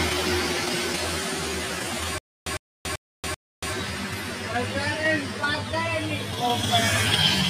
Husband and father and open.